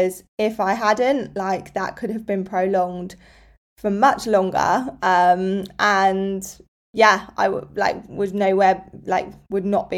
if I hadn't, like that could have been prolonged for much longer. Um, and yeah, I would like was nowhere like would not be